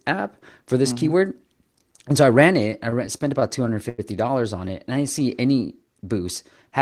app, for this mm-hmm. keyword. And so I ran it, I ran, spent about $250 on it, and I didn't see any boost.